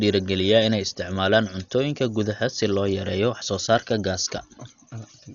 dhiirrigeliyaa inay isticmaalaan cuntooyinka gudaha si loo yareeyo wax soo saarka gaaska.